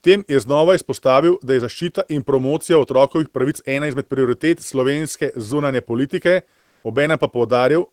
tem je znova izpostavil, da je zaščita in promocija otrokovih pravic ena izmed prioritet slovenske zunanje politike, obenem pa poudaril,